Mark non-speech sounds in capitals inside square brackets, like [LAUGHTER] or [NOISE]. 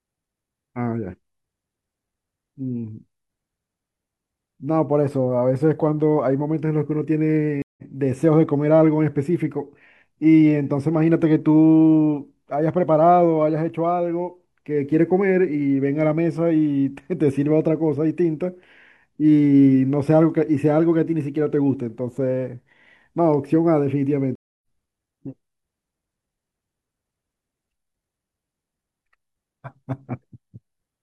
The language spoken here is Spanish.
ah, ya. Mm, No, por eso, a veces cuando hay momentos en los que uno tiene deseos de comer algo en específico y entonces imagínate que tú hayas preparado, hayas hecho algo que quiere comer y venga a la mesa y [LAUGHS] te, te sirva otra cosa distinta y no sea algo que, y sea algo que a ti ni siquiera te guste. Entonces, no, opción A definitivamente.